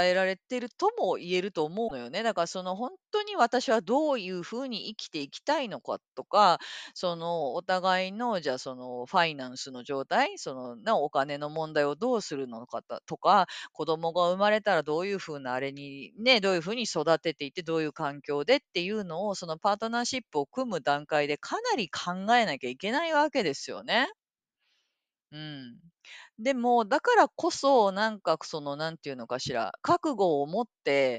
えられてるとも言えると思のよね。だからその本当に私はどういうふうに生きていきたいのかとか、そのお互いの、じゃあそのファイナンスの状態、そのなお金の問題をどうするのかとか、子供が生まれたらどういうふうなあれにね、どういうふうに育てていて、どういう環境でっていうのを、そのパートナーシップを組む段階でかなり考えなきゃいけないわけですよね。うん。でも、だからこそ、なんかその、なんていうのかしら、覚悟を持って、